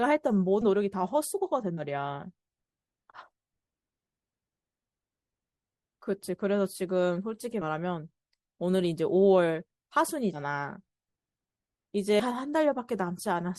했던 모든 노력이 다 헛수고가 된단 말이야. 그치. 그래서 지금 솔직히 말하면 오늘이 이제 5월 하순이잖아. 이제 한, 한 달여밖에 남지 않았어.